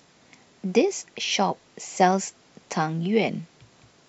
this shop sells Tang Yuen